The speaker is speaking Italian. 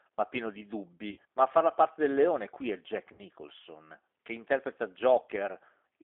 ma pieno di dubbi, ma a far la parte del leone qui è Jack Nicholson, che interpreta Joker